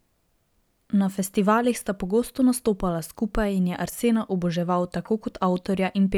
Na festivalih sta pogosto nastopala skupaj in je Arsena oboževal tako kot avtorja in